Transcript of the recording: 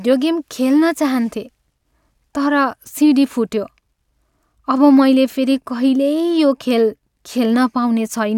Game खेल्न चाहन्थेँ तर सिडी फुट्यो। अब मैले फेरि कहिल्यै यो खेल खेल्न पाउने छैन।